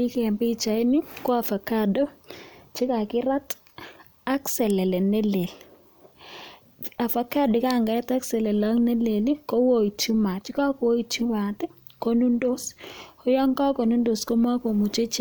biich en pichait ni ko ovacado chekakirat ak selele nelel avocadoit ango selele nelel kootchi maat yakaa koyoitchi maat konundos koyo kakonundos komakomuchei